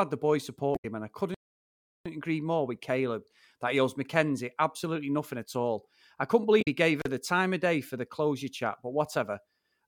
the boys supported him, and I couldn't agree more with Caleb that he owes Mackenzie absolutely nothing at all. I couldn't believe he gave the time of day for the closure chat, but whatever.